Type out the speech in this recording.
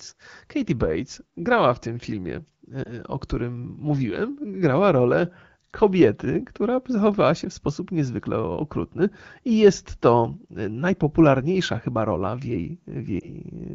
Katie Bates grała w tym filmie, e, o którym mówiłem, grała rolę kobiety, która zachowała się w sposób niezwykle okrutny i jest to e, najpopularniejsza chyba rola w jej, w jej